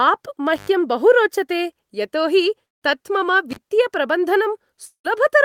app मह्यं बहु रोचते, यतो हि तत् मम वित्तीयप्रबन्धनं सुलभतरं